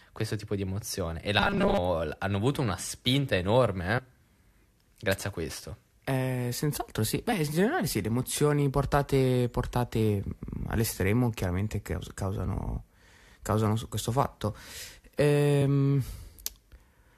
questo tipo di emozione. E l'hanno hanno avuto una spinta enorme, grazie a questo. Eh, senz'altro sì, beh in generale sì, le emozioni portate, portate mm, all'estremo chiaramente causano, causano questo fatto. Ehm,